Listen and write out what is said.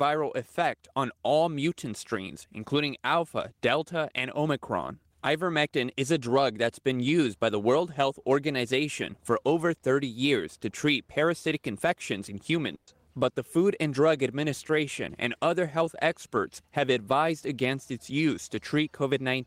effect on all mutant strains, including Alpha, Delta, and Omicron. Ivermectin is a drug that's been used by the World Health Organization for over 30 years to treat parasitic infections in humans. But the Food and Drug Administration and other health experts have advised against its use to treat COVID